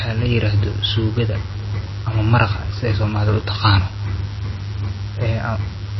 suukadha